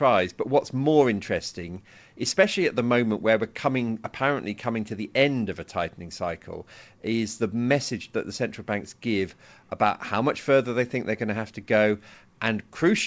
surprise. But what's more interesting, especially at the moment where we're coming, apparently coming to the end of a tightening cycle, is the message that the central banks give about how much further they think they're going to have to go and crucially,